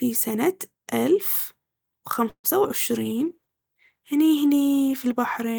في سنة ألف وخمسة وعشرين؟ أني هني في البحرين،